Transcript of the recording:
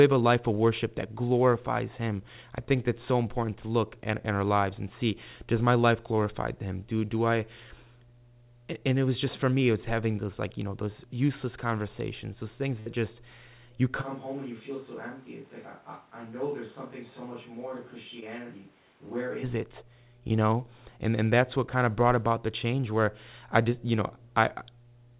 a life of worship that glorifies him i think that's so important to look at in our lives and see does my life glorify him do do i and it was just for me it was having those like you know those useless conversations those things that just you come home and you feel so empty. It's like, I, I, I know there's something so much more to Christianity. Where is it? You know? And, and that's what kind of brought about the change where I just, you know, I,